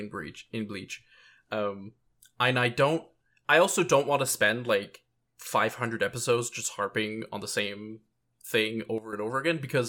in breach in bleach um and i don't i also don't want to spend like 500 episodes just harping on the same thing over and over again because